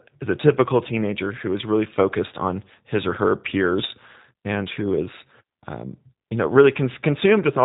is a typical teenager who is really focused on his or her peers and who is um, you know really cons- consumed with all